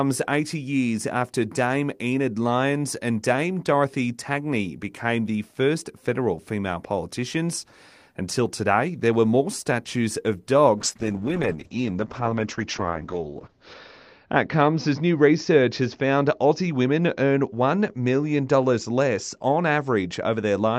comes 80 years after Dame Enid Lyons and Dame Dorothy Tangney became the first federal female politicians. Until today, there were more statues of dogs than women in the parliamentary triangle. That comes as new research has found Aussie women earn $1 million less on average over their